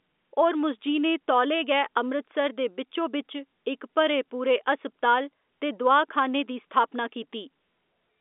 होर्मुसजी ने तौले गै अमृतसर दे बिच्चो बिच्च इक भरे पूरे हस्पताल ते दोआख़ाने दी स्थापना कीती।